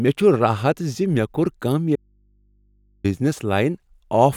چُھ راحت ز مےٚ کوٚر کامیٲبی بزنس لائن آف